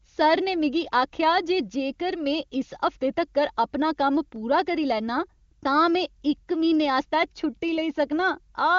sir ने मिगी आखेआ जे जेकर में इस हफ्ते तक्कर अपना कम्म पूरा करी लैन्नां तां में इक म्हीने आस्तै छुट्टी लेई सकनां,